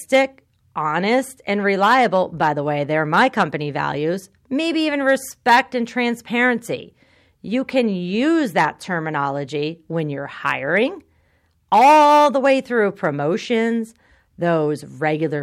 honest, and reliable. By the way, they're my company values, maybe even respect and transparency. You can use that terminology when you're hiring, all the way through promotions, those regular